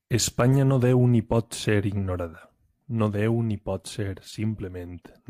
Espanya no deu ni pot ser ignorada, no deu ni pot ser —simplement—